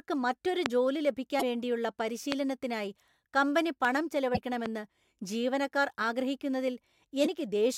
മറ്റൊരു ജോലി ലഭിക്കാൻ വേണ്ടിയുള്ള പരിശീലനത്തിനായി കമ്പനി പണം ചെലവഴിക്കണമെന്ന് ജീവനക്കാർ ആഗ്രഹിക്കുന്നതിൽ എനിക്ക് ദേഷ്യം